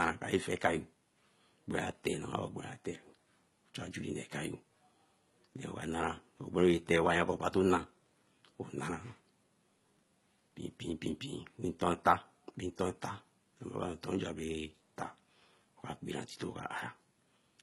nara, ka kpenree fe okayo. Obara nara, na pien pien pien pien nton tar, wa yan ko ntonyo aberata owa quira ntito arara,